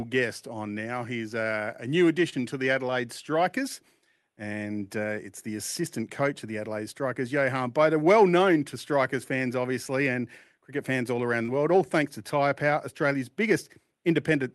guest on now. He's a, uh, a new addition to the Adelaide Strikers, and uh, it's the assistant coach of the Adelaide Strikers, Johan Botha, well known to Strikers fans, obviously, and cricket fans all around the world. All thanks to Tyre Power, Australia's biggest independent